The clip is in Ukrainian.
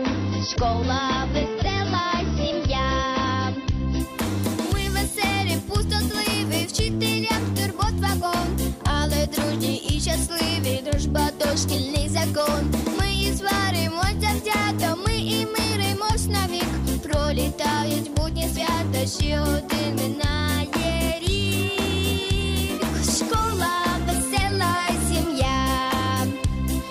вчителям турбот вагон, але дружні і щасливі дружба дошкільний закон. Ми і сваримось завзято, ми і миримось навік. Пролітають будні свята ще один вина.